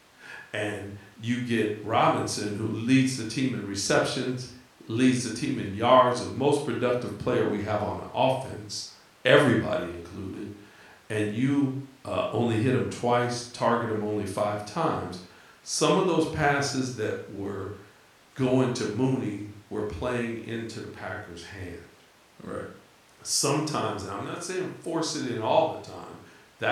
And you get Robinson, who leads the team in receptions, leads the team in yards, the most productive player we have on the offense, everybody included. And you uh, only hit him twice, target him only five times. Some of those passes that were going to Mooney were playing into the Packers' hand. Right. Sometimes, and I'm not saying force it in all the time,